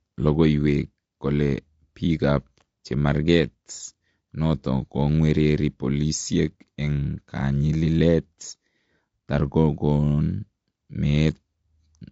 lokooywek kole biikab chemarkeet noton kong'wererii polisyeek en kanyalileet tarkokoon meetab